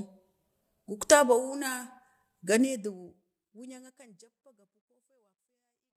gukta bawuna, gane du wuyan akan jabpa gapi ko fe wakfe əəii